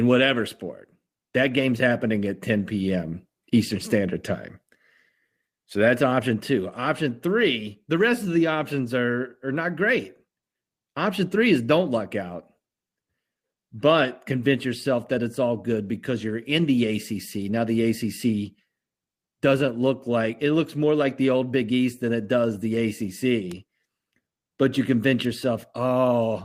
whatever sport. That game's happening at 10 p.m. Eastern Standard Time. So that's option two. Option three, the rest of the options are, are not great. Option three is don't luck out but convince yourself that it's all good because you're in the ACC. Now, the ACC doesn't look like it looks more like the old Big East than it does the ACC. But you convince yourself, oh,